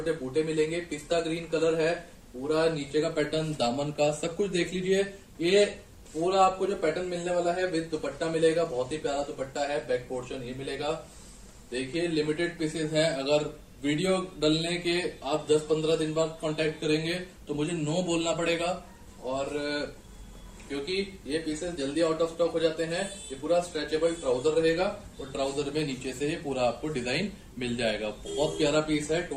छोटे बूटे मिलेंगे पिस्ता ग्रीन कलर है पूरा नीचे का पैटर्न दामन का सब कुछ देख लीजिए ये पूरा आपको जो पैटर्न मिलने वाला है विद दुपट्टा मिलेगा बहुत ही प्यारा दुपट्टा है बैक पोर्शन ये मिलेगा देखिए लिमिटेड पीसेस हैं अगर वीडियो डलने के आप 10-15 दिन बाद कांटेक्ट करेंगे तो मुझे नो बोलना पड़ेगा और क्योंकि ये पीसेस जल्दी आउट ऑफ स्टॉक हो जाते हैं ये पूरा स्ट्रेचेबल ट्राउजर रहेगा और ट्राउजर में नीचे से ही पूरा आपको डिजाइन मिल जाएगा बहुत प्यारा पीस है टू